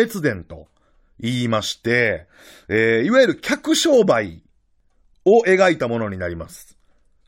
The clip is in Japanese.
列伝と言いまして、えー、いわゆる客商売を描いたものになります。